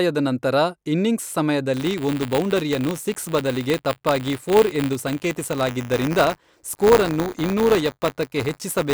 ನಂತರ, ಇನ್ನಿಂಗ್ಸ್ ಸಮಯದಲ್ಲಿ ಒಂದು ಬೌಂಡರಿಯನ್ನು ಸಿಕ್ಸ್ ಬದಲಿಗೆ ತಪ್ಪಾಗಿ ಫೋರ್ ಎಂದು ಸಂಕೇತಿಸಲಾಗಿದ್ದರಿಂದ ಸ್ಕೋರನ್ನು ಇನ್ನೂರ ಎಪ್ಪತ್ತಕ್ಕೆ ಹೆಚ್ಚಿಸಬೇಕೆಂದು